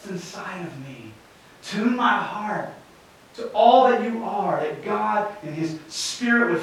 inside of me. Tune my heart to all that you are, that God and His Spirit would